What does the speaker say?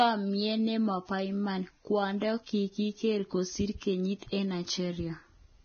Chomiet nemoboiman:kwondo kikiger kosir kenyit eng Nigeria